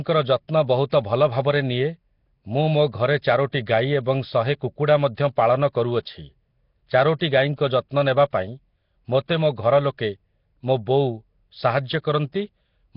ଯତ୍ନ ବହୁତ ଭଲ ଭାବରେ ନିଏ ମୁଁ ମୋ ଘରେ ଚାରୋଟି ଗାଈ ଏବଂ ଶହେ କୁକୁଡ଼ା ମଧ୍ୟ ପାଳନ କରୁଅଛି ଚାରୋଟି ଗାଈଙ୍କ ଯତ୍ନ ନେବାପାଇଁ ମୋତେ ମୋ ଘର ଲୋକେ ମୋ ବୋଉ ସାହାଯ୍ୟ କରନ୍ତି